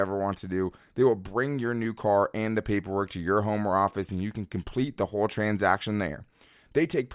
ever want to do, they will bring your new car and the paperwork to your home or office and you can complete the whole transaction there. They take